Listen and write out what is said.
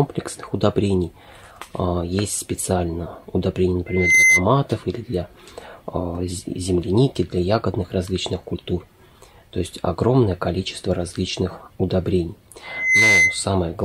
комплексных удобрений. А, есть специально удобрения, например, для томатов или для а, земляники, для ягодных различных культур то есть огромное количество различных удобрений. Но самое